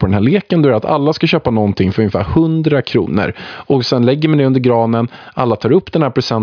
på den här leken. Då är det att alla ska köpa någonting för ungefär 100 kronor. Och sen lägger man det under granen, alla tar upp den här presenten